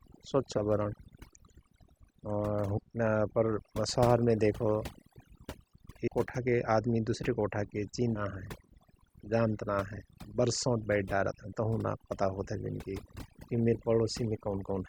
स्वच्छ बातावरण । पर शहरमे देखओ कोठाके आदमि दुसरे कोठाके आदमि चिन्त ना हय जान्त ना हय । बर्षौ बैठ डारत हय तहुँ ना पता होतय विनके कि मिर परोसिमे कौन कौन